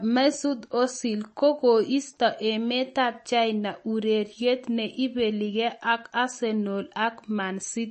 Mesut Ozil: Kogoisto emetab China ureriet ne ibeligee ak Arsenal ak Mancity